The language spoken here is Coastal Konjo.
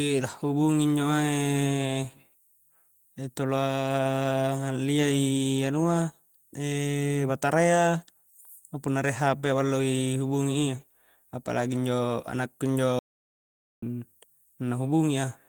la'hubungi injo mae tu la halliai anua batara iya ka punna rie hp ballo i rihubungi i, apalagi injo anakku injo na hubungi a,